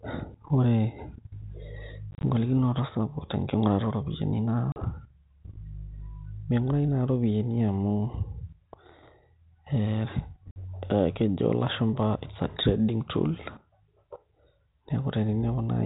Ore engolikinoto sapuk tenking'urata ooropiyiani naa ming'urayu naa iropiyiani amu ee kejo ilashumba its a trading tool neeku teninepu naai